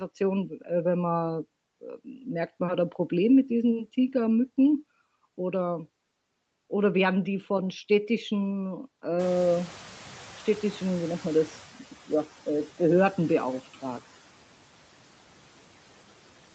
Organisation, äh, wenn man äh, merkt, man hat ein Problem mit diesen Tigermücken? Oder, oder werden die von städtischen, äh, städtischen, wie nennt man das, ja, äh, Behörden beauftragt?